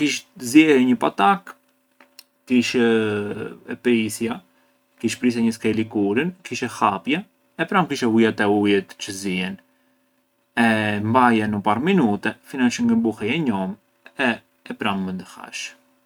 kish zieja një patak kish e prisjia, kish prisja një skaj likurën, kish e hapja e pra’ kish e vuja te ujët çë zjen e e mbaja no parë minute fina çë ngë buhet e njomë e-e pranë mënd e hash.